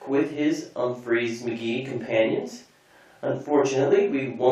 with his Umphreys McGee companions. Unfortunately, we won't